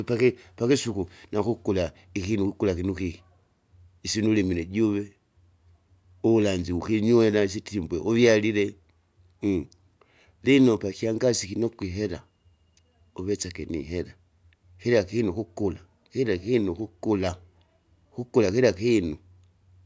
paki pakisuku nakukula ikinu kukula kinukiki, isi nulimile juve, ulanzi wukinywera, isitimbwe uvyalile, lino pakyangasi kinokwe ihera, uwesake nihera. Kila kinu kukuna kila kinu kukula, kukula kila kinu,